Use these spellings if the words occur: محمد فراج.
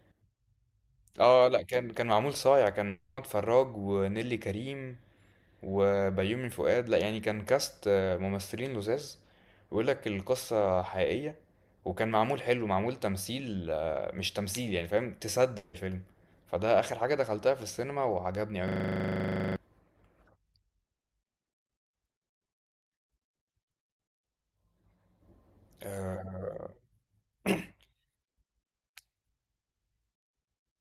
اه لا كان كان معمول صايع كان فراج ونيلي كريم وبيومي فؤاد لا يعني كان كاست آه، ممثلين لذاذ بيقول لك القصة حقيقية وكان معمول حلو معمول تمثيل آه، مش تمثيل يعني فاهم تصدق الفيلم فده آخر حاجة دخلتها في السينما وعجبني أوي آه